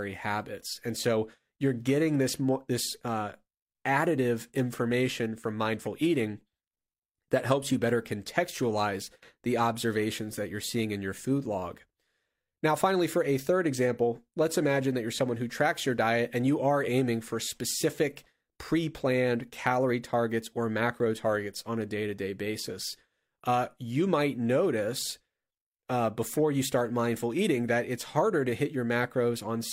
habits. And so you're getting this, this uh, additive information from mindful eating that helps you better contextualize the observations that you're seeing in your food log. Now, finally, for a third example, let's imagine that you're someone who tracks your diet and you are aiming for specific pre planned calorie targets or macro targets on a day to day basis, uh, you might notice uh, before you start mindful eating that it's harder to hit your macros on